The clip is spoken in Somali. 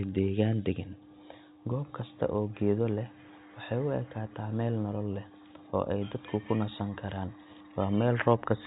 degaan deggan. Goob kasta oo geedo leh waxay u ekaataa meel nolol leh, oo ay dadku ku nasan karaan. Waa meel roobka si